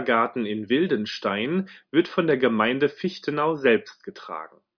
Kindergarten in Wildenstein wird von der Gemeinde Fichtenau selbst getragen.